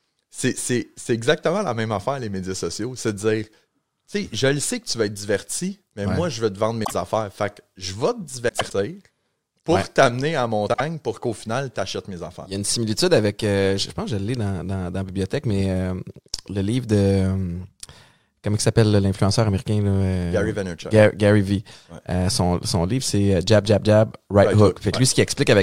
c'est exactement la même affaire, les médias sociaux. C'est de dire Tu je le sais que tu vas être diverti, mais moi, je veux te vendre mes affaires. Fait que je vais te divertir pour t'amener en montagne pour qu'au final, tu achètes mes affaires. Il y a une similitude avec, euh, je pense que je l'ai dans, dans, la bibliothèque, mais euh, le livre de. Euh, comment il s'appelle l'influenceur américain Gary Vaynerchuk. Gary V. Son, livre, c'est Jab, Jab, Jab, Right, Hook. Fait que lui, ce qu'il explique avec